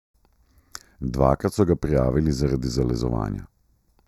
Dvakrat so ga prijavili zaradi zalezovanja.